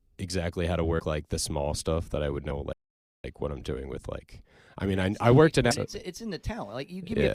exactly how to work like the small stuff that I would know like what I'm doing with like. I mean, I, I worked in S. It's, it's in the talent. Like you give yeah.